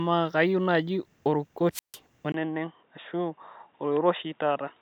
amaa kayieu naaji orkoti oneneng' ashu oloiroshi taata